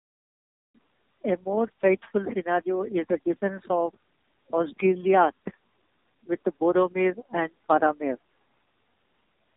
A more faithful scenario is the defense of Osgiliath with Boromir and Faramir.